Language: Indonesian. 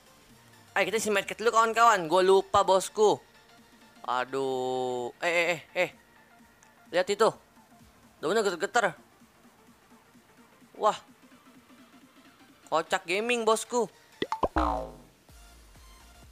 ayo eh, kita simak medkit dulu kawan-kawan gue lupa bosku aduh eh eh eh, eh. lihat itu daunnya geter-geter wah Kocak gaming bosku.